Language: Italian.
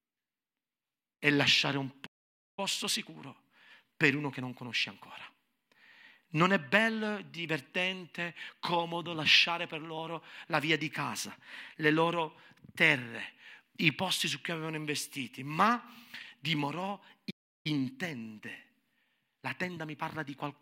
è lasciare un posto sicuro per uno che non conosci ancora. Non è bello, divertente, comodo lasciare per loro la via di casa, le loro terre, i posti su cui avevano investiti, ma dimorò in tende. La tenda mi parla di qualcosa